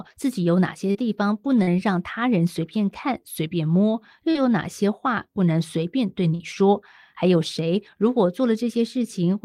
自己有哪些地方不能让他人随便看、随便摸，又有哪些话不能随便对你说，还有谁如果做了这些事情会